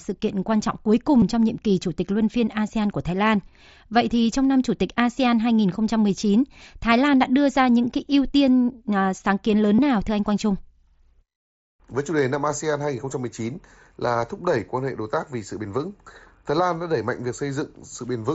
sự kiện quan trọng cuối cùng trong nhiệm kỳ chủ tịch luân phiên ASEAN của Thái Lan. Vậy thì trong năm chủ tịch ASEAN 2019, Thái Lan đã đưa ra những cái ưu tiên à, sáng kiến lớn nào thưa anh Quang Trung? Với chủ đề năm ASEAN 2019 là thúc đẩy quan hệ đối tác vì sự bền vững, Thái Lan đã đẩy mạnh việc xây dựng sự bền vững